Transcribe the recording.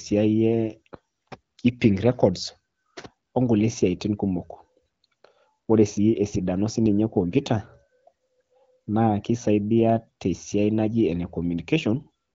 tesiai e keeping records onkulie siaitin kumok. Ore sii esidano sininye ekompita naakeisaidia tesiai naji ene communication[c s]